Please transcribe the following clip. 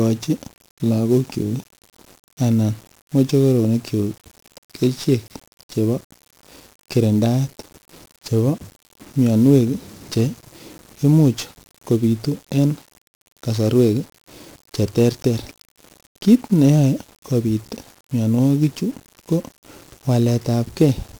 laakyuk anan mochokoronikyuk kerichek chebo kirindaet chebo mianwek che imuch kobitu en kasorwek cheterter kit neyoe kobit mianwokichu ko waletab ke